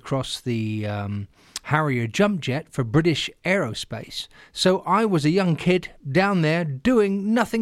across the um, Harrier jump jet for British Aerospace. So I was a young kid down there doing nothing